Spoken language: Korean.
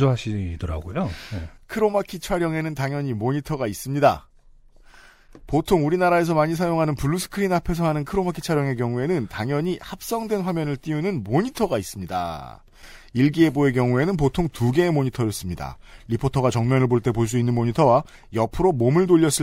건조하시더라고요. 네. 크로마키 촬영에는 당연히 모니터가 있습니다. 보통 우리나라에서 많이 사용하는 블루스크린 앞에서 하는 크로마키 촬영의 경우에는 당연히 합성된 화면을 띄우는 모니터가 있습니다. 일기예보의 경우에는 보통 두 개의 모니터를 씁니다. 리포터가 정면을 볼 때 볼 수 있는 모니터와 옆으로 몸을 돌렸을